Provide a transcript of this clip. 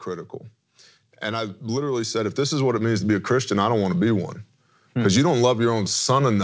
hypocritical. And I literally said, if this is what it means to be a Christian, I don't want to be one. Because hmm. you don't love your own son